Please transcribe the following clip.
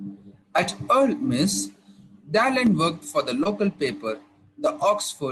At Ole Miss, Dallen worked for the local paper The Oxford